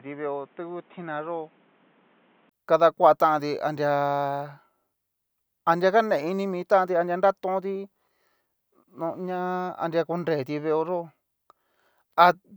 veeó ta ngu tina yó, kadakuatanti anria, anria kane ini mi tanti anria nratonti ña anria koreti veeo yó a